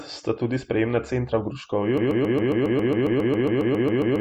sta tudi sprejemna centra v Gruškovju